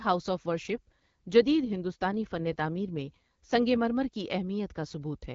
House of worship جدید ہندوستانی فن تعمیر میں سنگ مرمر کی اہمیت کا ثبوت ہے۔